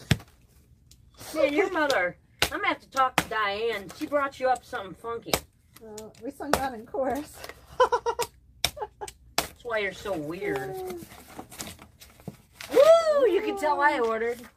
Man, your mother, I'm going to have to talk to Diane. She brought you up something funky. Well, we sung that in chorus. That's why you're so weird. Woo! You can tell I ordered.